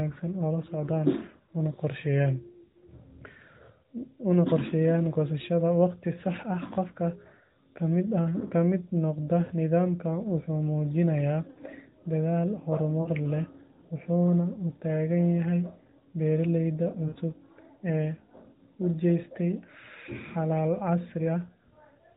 wanaagsan ula socdaan una qorsheeyaan goosashada waqti sax ah qofka ka mid noqda nidaamkan wuxuu muujinayaa dadaal horumar leh wuxuuna u taagan yahay beeraleyda cusub ee u jeestay xalal